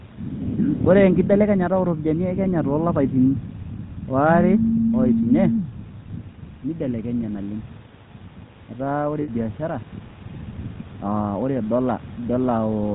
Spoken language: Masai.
Ore enkibelekenyara ooropiyiani eKenya too lapaitin aare tenakata ooishunye neibelekenye naleng'. Etaa ore ebiashara etaa ore ee